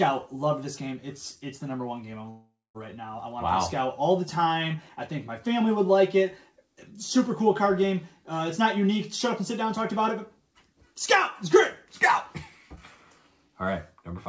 Scout Love this game. It's it's the number one game I'm right now. I want to wow. play Scout all the time. I think my family would like it. Super cool card game. Uh, it's not unique. Shut up and sit down. And talked about it. But Scout is great. Scout. All right, number